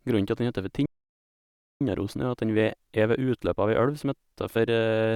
Grunnen til at den heter for Tinnarosen er jo at den ved er ved utløpet av ei elv som het for